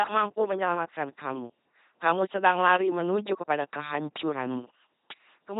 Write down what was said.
mampu menyelamatkan kamu. Kamu sedang lari menuju kepada kehancuranmu."